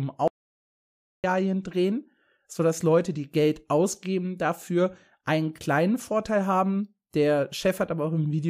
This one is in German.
um Aufwertungsmaterialien drehen, sodass Leute, die Geld ausgeben, dafür einen kleinen Vorteil haben. Der Chef hat aber auch im Video